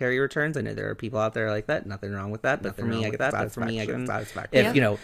returns. I know there are people out there like that, nothing wrong with that, but for me I get the satisfaction if, yeah. you know,